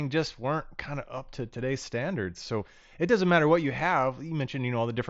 just weren't kind of up to today's standards. So it doesn't matter what you have. You mentioned, you know, all the different